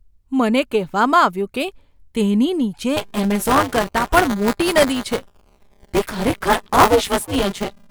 મને કહેવામાં આવ્યું છે કે તેની નીચે એમેઝોન કરતાં પણ મોટી નદી છે. તે ખરેખર અવિશ્વસનીય છે!